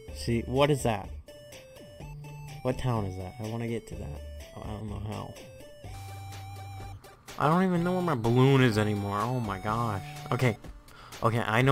see, what is that? What town is that? I want to get to that. Oh, I don't know how. I don't even know where my balloon is anymore. Oh my gosh. Okay. Okay, I